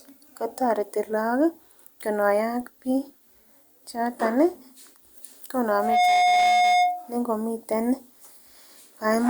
kotoreti look ih konoiyo ak biik choton ih konome chorwandit ne ngomiten koimutyet